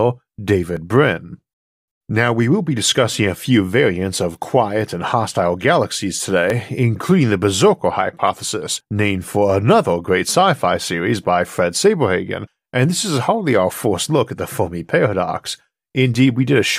David Brin. Now, we will be discussing a few variants of quiet and hostile galaxies today, including the Berserker hypothesis, named for another great sci fi series by Fred Saberhagen, and this is hardly our first look at the Fermi paradox. Indeed, we did a